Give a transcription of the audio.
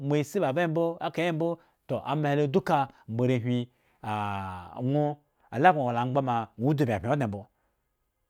moasi ba nba embo ekahe embo toh ama helo duka moarehwin ŋwo ala gŋo wola angba ma ŋwo dzu pyapyan odŋe mbo